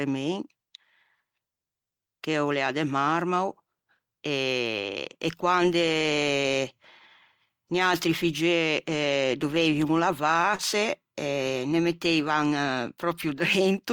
Cremen che o l'ea de marmao e quande noiatri figgeu doveivimo lavâse ne metteivan pròpio drento